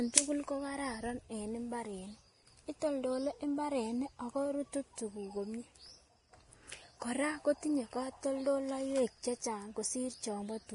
tukuk ko kararan en imbarenik, itoldole imbarenik ako rutu tukuk komie. Koraa kotinye kotoldoleiwek chechang kosir chombo